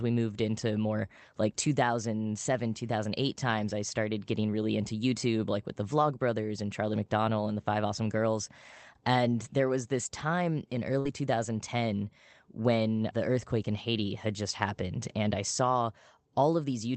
we moved into more like 2007, 2008 times, I started getting really into YouTube, like with the Vlogbrothers and Charlie McDonnell and the Five Awesome Girls. And there was this time in early 2010 when the earthquake in Haiti had just happened. And I saw all of these